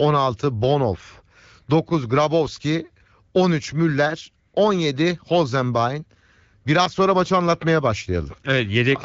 16 Bonov, 9 Grabowski, 13 Müller, 17 Holzenbein. Biraz sonra maçı anlatmaya başlayalım. Evet yedekleri